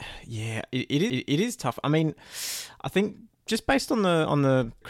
yeah, it, it is tough. I mean, I think just based on the on the